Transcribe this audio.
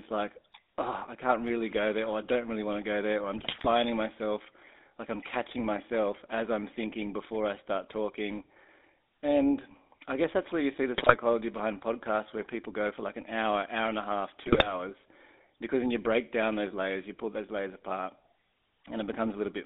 it's like, oh, I can't really go there, or I don't really want to go there, or I'm just finding myself like I'm catching myself as I'm thinking before I start talking. And I guess that's where you see the psychology behind podcasts where people go for like an hour, hour and a half, two hours, because then you break down those layers, you pull those layers apart, and it becomes a little bit